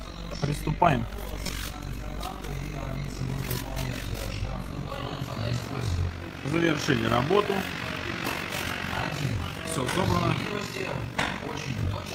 Приступаем. Завершили работу. Все собрано.